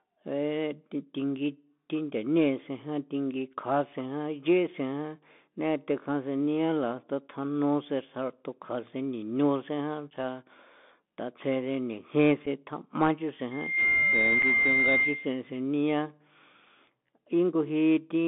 Jee thi thingithi nthenee sen jan thingi kjasen jan anchisen jan nethe kjasen niala ta thjanu sen serto kjasen ni nusen jan nchja tatsjeri nejin sen tja'ma nchu sen jan ian nchi chi ngathu sen se nia ingu jii thi